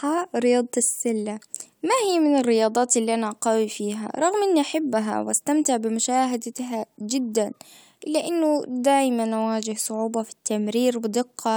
رياضة السله ما هي من الرياضات اللي انا قوي فيها. رغم اني احبها واستمتع بمشاهدتها جدا. لانه دايما اواجه صعوبة في التمرير بدقة